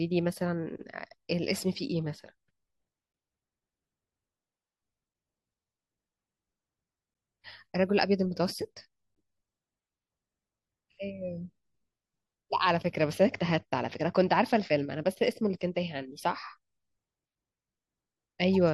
لي مثلا آه، الاسم فيه ايه مثلا الرجل الابيض المتوسط ايوه لا على فكرة بس انا اجتهدت على فكرة كنت عارفة الفيلم انا بس اسمه اللي كان تايه عني صح ايوه